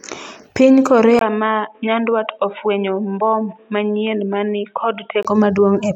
Piny Korea ma nyandwat ofwenyo mbom manyien mani kod teko maduong' e